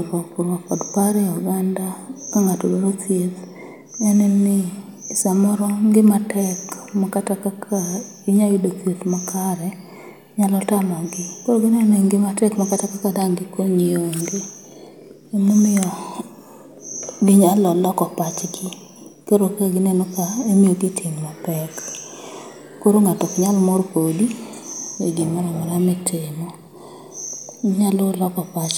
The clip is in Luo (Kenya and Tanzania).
rakruok kod paro e oganda ka ng'ato dwaro thieth, en ni samoro ngima tek ma kata kaka inyayudo thieth makare nyalo tamogi. Koro gineno ni ngima tek ma kata dang' gikonyi onge. Emomiyo ginyalo loko pachgi, koro ka gineno ka imiyogi ting' mapek, koro ng'ato ok nyal mor kodi e gimoramora mitimo. Manyalo loko